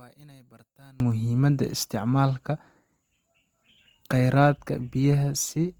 waa in ay bartaan muhiimada isticmaalka khayraadka biyaha si